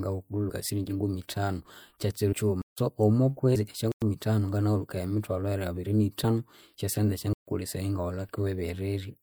ngahulhukaya siringyi ngumi ithanu kyekyiru kyiwuma so omwakwezi esyangumithanu ngana hulhukaya emithwalhu eyiringa abiri nithanu. Syesente syangakolesayaku ngawulha mwebyerirya